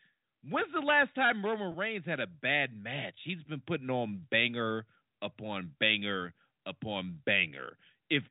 when's the last time Roman Reigns had a bad match? He's been putting on banger upon banger upon banger. If